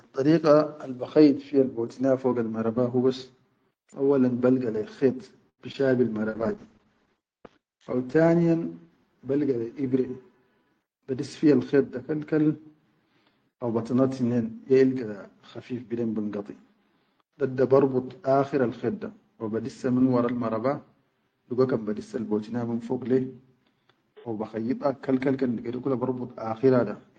Addariqa al ba khayit fiyal botina fogal maraba hubas auwalan balga le yi khet bi shabil mara ba di, haw taniyan, balga leyi ibire ba dis fiyal khet da kal-kal haw batina tinen ya ilga khafif bilen bin gadi dadda barbut akhire khet da wa ba dissa min wa ra digo ba dissal botina min fog lek wa ba khayyida kal-kal dige kula ba rabut akhira da.